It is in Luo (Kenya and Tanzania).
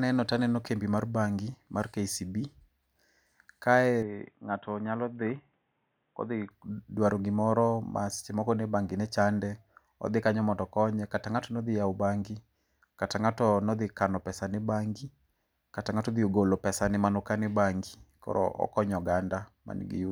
kaneno to aneno kambi mar bengi, mar KCB, kae ng'ato nyalo dhi, odhi dwaro gimoro ma seche moko ne bangi ne chande. Odhi kanyo mondo okonye, kata ng'ato nodhi kano pesane e bengi, kata ng'ato odhi golo pesane manokano e bengi, koro okonyo oganda man gi